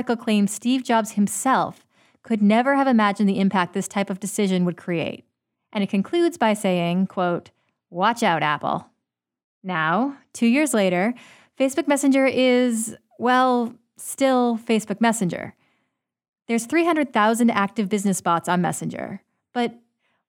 claims Steve Jobs himself could never have imagined the impact this type of decision would create. And it concludes by saying, quote, Watch out, Apple. Now, two years later, Facebook Messenger is well, still Facebook Messenger. There's 300,000 active business bots on Messenger, but